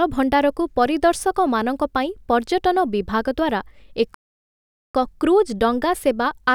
ଜଳଭଣ୍ଡାରକୁ ପରିଦର୍ଶକମାନଙ୍କ ପାଇଁ ପର୍ଯ୍ୟଟନ ବିଭାଗ ଦ୍ୱାରା ଏକ କ୍ରୁଜ୍ ଡଙ୍ଗା ସେବା